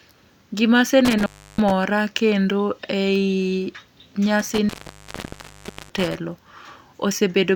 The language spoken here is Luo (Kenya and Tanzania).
Gima aseneno komora kendo ei nyasi osebedo